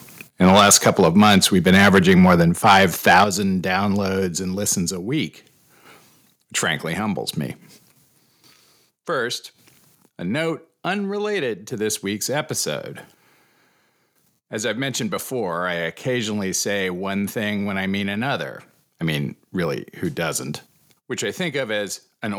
In the last couple of months, we've been averaging more than 5,000 downloads and listens a week, which frankly humbles me. First, a note unrelated to this week's episode. As I've mentioned before, I occasionally say one thing when I mean another. I mean, really, who doesn't? Which I think of as an